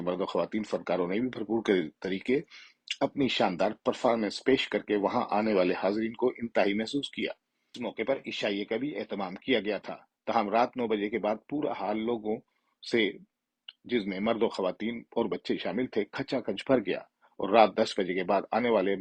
मर्द खुवान फनकारों ने भी भरपूर तरीके अपनी शानदार परफॉर्मेंस पेश करके वहां आने वाले हाजरीन को इंतहाई महसूस किया इस मौके पर इशाइये का भी एहतमाम किया गया था तहम रात नौ बजे के बाद पूरा हाल लोगों से जिसमें मर्द खातन और बच्चे शामिल थे खचा खच भर गया और रात दस बजे के बाद आने वाले